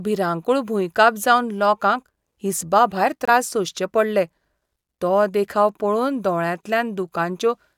भिरांकूळ भुंयकांप जावन लोकांक हिसबा भायर त्रास सोंसचे पडले तो देखाव पळोवन दोळ्यांतल्यान दुकांच्यो